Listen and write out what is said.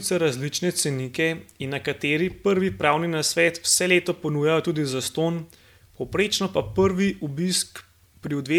sicer različne cenike in nekateri prvi pravni nasvet vse leto ponujajo tudi zastonj, povprečno pa prvi obisk pri